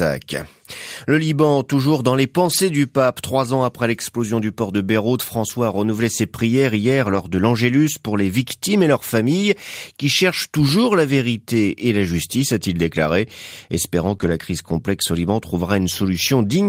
d'attaque. Le Liban, toujours dans les pensées du pape, trois ans après l'explosion du port de Beyrouth, François a renouvelé ses prières hier lors de l'Angélus pour les victimes et leurs familles qui cherchent toujours la vérité et la justice, a-t-il déclaré, espérant que la crise complexe au Liban trouvera une solution digne